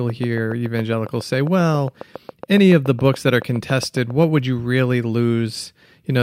you'll hear evangelicals say, well, any of the books that are contested, what would you really lose? You know,